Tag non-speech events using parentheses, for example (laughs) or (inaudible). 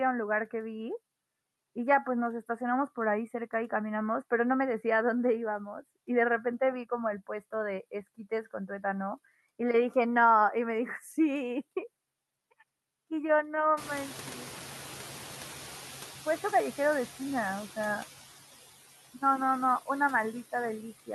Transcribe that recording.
ir a un lugar que vi. Y ya pues nos estacionamos por ahí cerca y caminamos, pero no me decía a dónde íbamos. Y de repente vi como el puesto de esquites con tuétano y le dije no, y me dijo sí. (laughs) Y yo no manches. Puesto callejero de esquina, o sea, no, no, no, una maldita delicia.